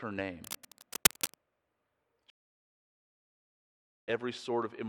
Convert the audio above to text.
her name? every sort of